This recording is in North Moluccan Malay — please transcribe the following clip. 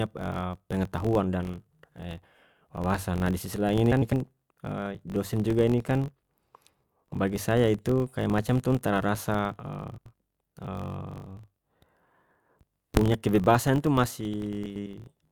pengetahuan dan wawasan ah di sisi lain ini kan dosen juga ini kan bagi saya itu kaya macam tong tara rasa punya kebebasan itu masih-masih